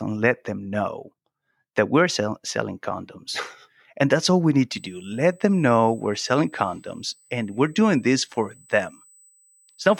and let them know that we're sell- selling condoms? and that's all we need to do. Let them know we're selling condoms and we're doing this for them. It's not